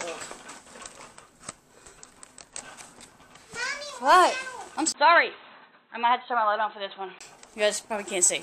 old. Mommy, what? Out. I'm sorry. I might have to turn my light on for this one. You guys probably can't see.